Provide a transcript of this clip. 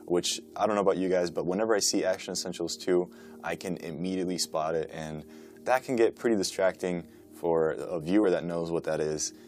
which I don't know about you guys, but whenever I see Action Essentials 2, I can immediately spot it, and that can get pretty distracting for a viewer that knows what that is.